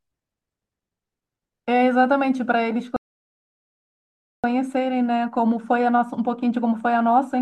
É exatamente para eles conhecerem, né, como foi a nossa, um pouquinho de como foi a nossa